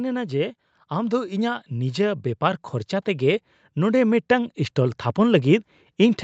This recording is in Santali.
ᱮᱱᱟ ᱡᱮ ᱟᱢ ᱫᱚ ᱤᱧᱟᱜ ᱱᱤᱡᱟᱹ ᱵᱮᱯᱟᱨ ᱠᱷᱚᱨᱪᱟ ᱛᱮᱜᱮ ᱱᱚᱰᱮ ᱢᱤᱫᱴᱟᱝ ᱥᱴᱚᱞ ᱛᱷᱟᱯᱚᱱ ᱞᱟᱹᱜᱤᱫ ᱤᱧ ᱴᱷᱮᱱ